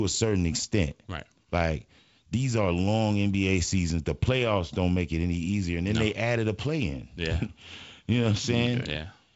a certain extent, right? Like these are long NBA seasons. The playoffs don't make it any easier, and then no. they added a play in. Yeah, you know what I'm saying? Yeah,